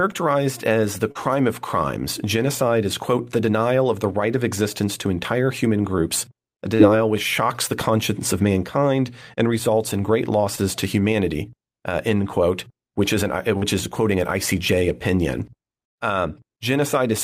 characterized as the crime of crimes, genocide is quote the denial of the right of existence to entire human groups, a denial which shocks the conscience of mankind and results in great losses to humanity. Uh, end quote which is, an, which is quoting an ICJ opinion. Um, Genocide is